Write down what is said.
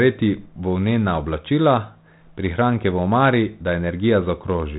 požreti volnena oblačila, prihranke v omari, da energija zaokroži.